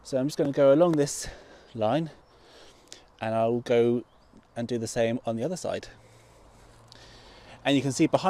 So I'm just going to go along this line, and I'll go and do the same on the other side. And you can see behind